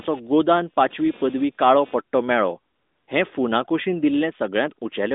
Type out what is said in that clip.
ताचो गोदान पांचवी पदवी काळो पट्टो मेळ्ळो, हें फुनाकोशीन दिल्लें सगळ्यांत उंचेलें